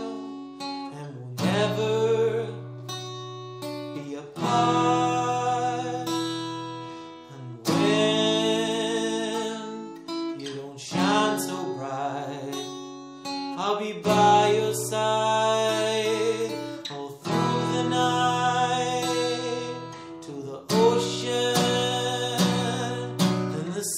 and will never be apart. And when you don't shine so bright, I'll be by your side.